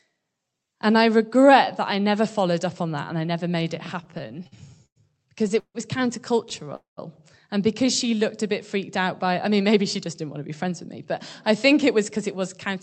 And I regret that I never followed up on that and I never made it happen because it was countercultural. And because she looked a bit freaked out by, I mean, maybe she just didn't want to be friends with me, but I think it was because it was